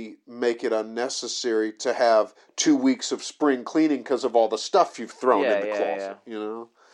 make it unnecessary to have two weeks of spring cleaning because of all the stuff you've thrown yeah, in the yeah, closet, yeah. you know?